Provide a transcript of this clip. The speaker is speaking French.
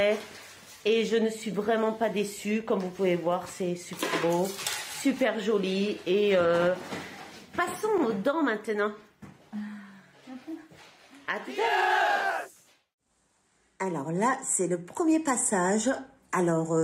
et je ne suis vraiment pas déçue. Comme vous pouvez voir, c'est super beau, super joli. Et euh, passons aux dents maintenant. À tout à Alors là, c'est le premier passage. Alors,